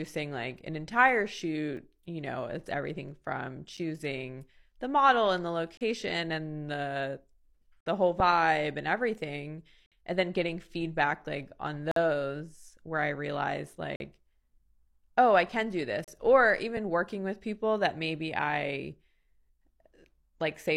producing like an entire shoot, you know, it's everything from choosing the model and the location and the the whole vibe and everything and then getting feedback like on those where I realized like oh, I can do this or even working with people that maybe I like say